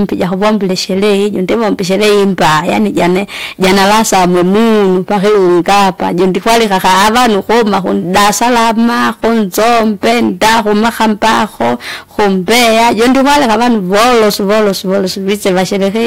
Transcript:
mpya jakuvombira isherehe ijo ndivomba isherehe imbaa yaani jane, janalasa mwemunu pakilungapa jondikwalika aka avana ukuma kun- dasalama! kunzombe ndaa kumakambako, kumbeya jondikwaluke avana uvolosu volosu volosu vise vasherekeivu